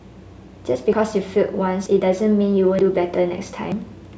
just because you failed once it doesn't mean you won't do better next time